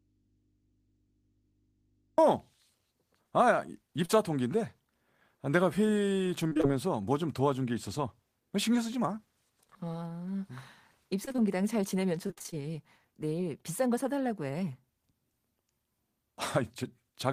어? 아, 입사 동기인데. 아, 내가 회의 준비하면서 뭐 좀 도와준 게 있어서 신경 쓰지 마. 아, 입사 동기랑 잘 지내면 좋지. 내일 비싼 거 사달라고 해. 아, 저, 자기는